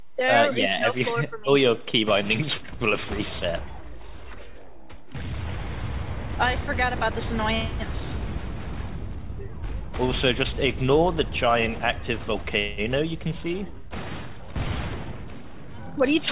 There uh, yeah, no all your key bindings will have reset. I forgot about this annoyance. Also, just ignore the giant active volcano you can see. What are you